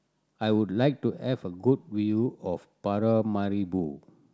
I would like to have a good view of Paramaribo